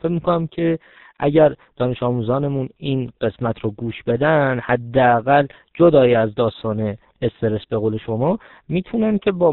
فکر میکنم که اگر دانش آموزانمون این قسمت رو گوش بدن حداقل جدای از داستان استرس به قول شما میتونن که با